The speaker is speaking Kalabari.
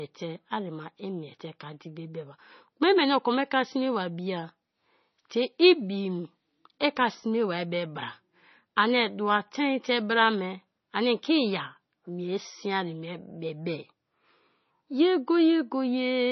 imiete, arima imiete ke a di be beba; kuma i meni oko me ke a sme ba bia te i bim ike sme bai be bra ani dua tein te bra me ani ke iya mie siari me bebe ye go-ye-go-ye-e